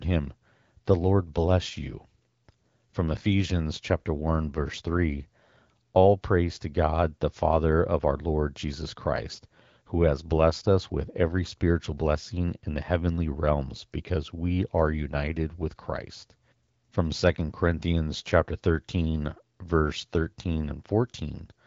him, The Lord bless you. From Ephesians chapter 1 verse 3. All praise to God, the Father of our Lord Jesus Christ who has blessed us with every spiritual blessing in the heavenly realms because we are united with Christ. From 2 Corinthians chapter 13 verse 13 and 14,